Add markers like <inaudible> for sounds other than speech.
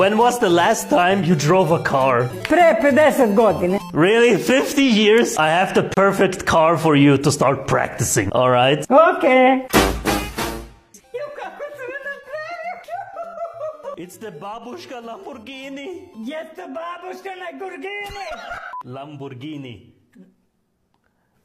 When was the last time you drove a car? Pre 50 godine. Really? 50 years? I have the perfect car for you to start practicing, alright? Okay. <laughs> It's the babushka Lamborghini. Yes, the babushka Lamborghini. Lamborghini.